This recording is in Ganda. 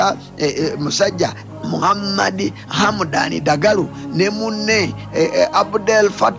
e, e, musajja muhammadi hamudani dagalu ne munne e, e, abdel fata